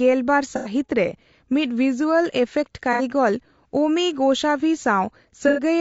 ᱜᱮᱞᱵᱟᱨ ᱥᱟᱹᱦᱤᱛ ᱨᱮ ᱢᱤᱫ ᱵᱷᱤᱡᱩᱭᱟᱞ ᱤᱯᱷᱮᱠᱴ ᱠᱟᱹᱨᱤᱜᱚᱞ ᱚᱢᱤ ᱜᱳᱥᱟᱵᱷᱤ ᱥᱟᱣ ᱥᱟᱹᱜᱟᱹᱭᱮ